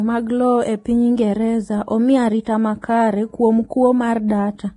mag lowo epiny Ingereza omi arita makare kuom kuo mar data.